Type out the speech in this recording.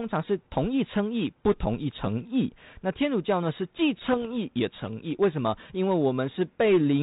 常是同意称义，不同意诚意。那天主教呢是既称义也诚意。为什么？因为我们是被灵，